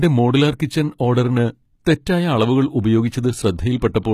modular kitchen ഓഡറിന് തെറ്റായ അളവുകൾ ഉപയോഗിച്ചത് ശ്രദ്ധയിൽപ്പെട്ടപ്പോൾ